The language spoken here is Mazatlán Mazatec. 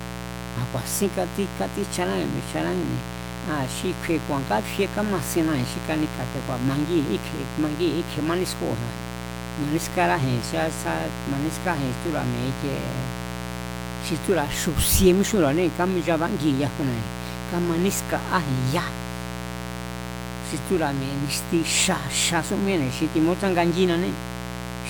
A̱ ku̱a̱sín kátsíjchanáji̱n mi̱e̱jchanáji̱nne̱, aa̱n xi kju̱i̱e̱ ku̱a̱n káfie kámasinnaji̱n xi kanika̱ te̱ku̱a̱ mangíji̱n kíkjee mánískáji̱n, manískáráji̱n sá, sá manískájin tsúra̱ mi̱e̱ ikiee xi tsúra̱ xusie míxúnra̱ané káminchabangiji̱n yajuna̱ji̱n, kámaníska'áji̱n yá, xi tsúra̱ mi̱e̱ ni̱xti xa. Xa sú míne̱ xi timútsángangínané